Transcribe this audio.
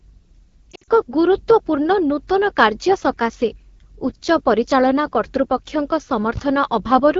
ଏକ ଗୁରୁତ୍ୱପୂର୍ଣ୍ଣ ନୂତନ କାର୍ଯ୍ୟ ସକାଶେ ଉଚ୍ଚ ପରିଚାଳନା କର୍ତ୍ତୃପକ୍ଷଙ୍କ ସମର୍ଥନ ଅଭାବରୁ